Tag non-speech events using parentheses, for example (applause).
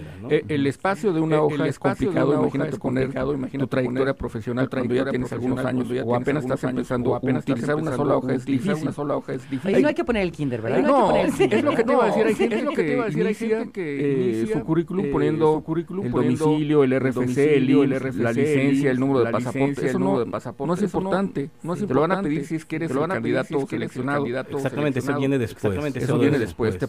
¿no? E, el espacio de una hoja es complicado, imagínate poner tu trayectoria profesional cuando ya tienes algunos años o apenas estás empezando, utilizar una sola hoja es difícil. Y no hay que poner el kinder, ¿verdad? No, (laughs) es lo que te iba a decir. Hay gente que inicia eh, su currículum poniendo el domicilio, el RFC, el IMSS, la licencia, el número de pasaporte. Eso no, no es importante. Te lo van a pedir si es que eres el candidato seleccionado. Exactamente, eso viene después.